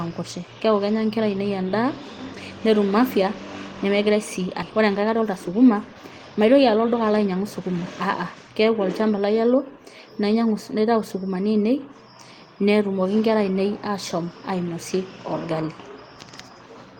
nkuti keeku kenya inkera ainei endaa netum afya nemegirae sii ore enkae kadolta sukuma maitoki alo olduka alo ainyiang'u sukuma aa keku olchamba lai alo nainyiang'u naitau isukumani ainei netumoki inkera ainei ashom ainosie orgali.